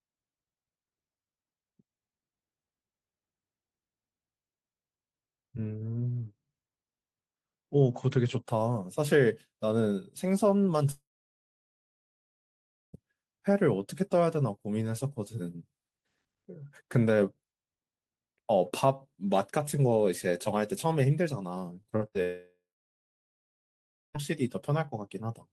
음. 오, 그거 되게 좋다. 사실 나는 생선만 회를 어떻게 떠야 되나 고민했었거든. 근데 어, 밥 맛 같은 거 이제 정할 때 처음에 힘들잖아. 그럴 때 확실히 더 편할 것 같긴 하다.